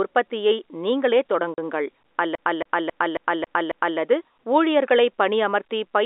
உற்பத்தியை நீங்களே தொடங்குங்கள் அல்லது ஊழியர்களைப் பணியமர்த்திப்